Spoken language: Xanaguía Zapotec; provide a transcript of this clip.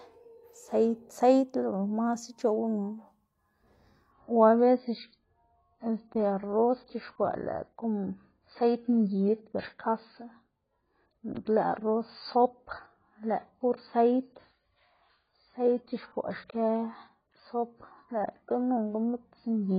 seid seid lo masc̲h̲a c̲h̲oꞌwnu o abeses este arroz xc̲h̲ixkwaꞌ lëꞌkga kon seid ngid, ber xkasa noꞌnda lëꞌ arroz sop, lëꞌkga pur seid seid xc̲h̲ixkwaꞌ xkë sop, lëꞌkga nonga midzngid,